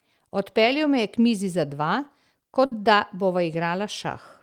Odpeljal me je k mizi za dva, kot da bova igrala šah.